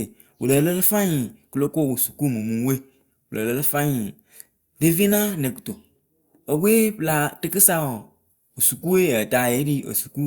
wɨ lǝ lǝ rɨ fanyɩɩŋ kɨ lo ko ŋ wɨ sukuumumuŋwe wɨ lǝ lǝ rɨ fanyɩŋ devena nɛkʊto? epɨwe pɨ laa rɨkɨsa wɔɔ, sukuuwe yǝǝ tɨ ya yée ri osukuu.